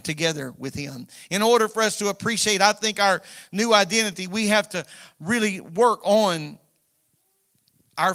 together with Him. In order for us to appreciate, I think, our new identity, we have to really work on our